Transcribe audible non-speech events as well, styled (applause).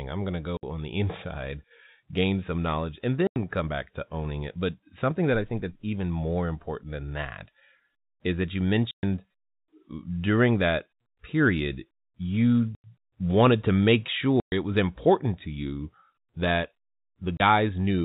I'm going to go on the (laughs) inside, gain some knowledge and then come back to owning it. But something that I think that's even more important than that is that you mentioned during that period, you wanted to make sure it was important to you that the guys knew